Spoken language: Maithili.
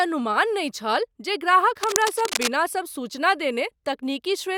अनुमान नहि छल जे ग्राहक हमरासँ बिना सब सूचना देने तकनीकी श्वेत